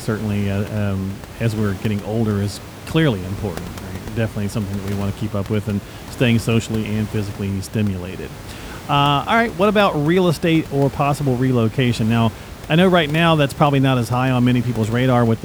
certainly uh, um, as we're getting older is clearly important, right? Definitely something that we want to keep up with and staying socially and physically stimulated. Uh, all right, what about real estate or possible relocation? Now, I know right now that's probably not as high on many people's radar with